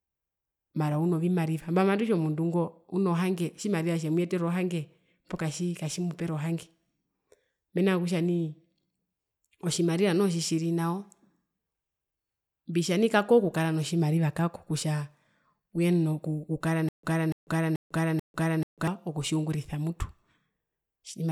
mara uno vimariva nambano matutja omundu ngo uno hange otjimariva tjemuyetera ohange poo katji katjimupere ohange? Mena rokutja nai otjimariva noho tjitjiri nao mbitjaa nai kaongo kukara notjimariva kako utja uyenene okukara kutjiwa okutjiungurisa mutu